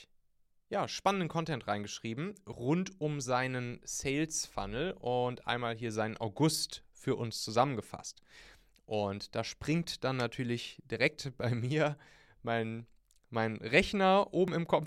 ja, spannenden Content reingeschrieben rund um seinen Sales Funnel und einmal hier seinen August für uns zusammengefasst. Und da springt dann natürlich direkt bei mir mein, mein Rechner oben im Kopf